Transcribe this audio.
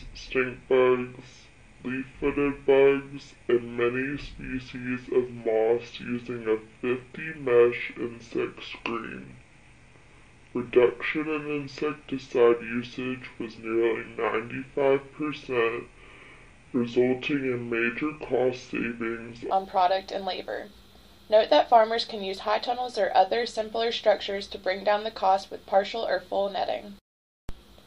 stink bugs, leaf-footed bugs, and many species of moths using a 50 mesh insect screen. Reduction in insecticide usage was nearly 95% resulting in major cost savings on product and labor. Note that farmers can use high tunnels or other simpler structures to bring down the cost with partial or full netting.